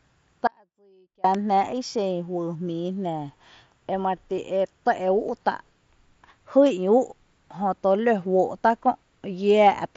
kián jnⱥⱥ' tá dsa ixen juyy jmíií jnaa emary ti e tɇ' úú' tá', jý'n úú' jöto lǿ juóó' tá' kö', yⱥⱥ'